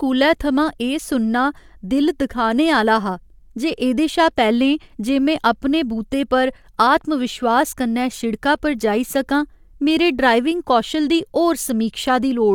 स्कूलै थमां एह् सुनना दिल दुखाने आह्‌ला हा जे एह्दे शा पैह्लें जे में अपने बूते पर आत्मविश्वास कन्नै शिड़का पर जाई सकां मेरे ड्राइविंग कौशल दी होर समीक्षा दी लोड़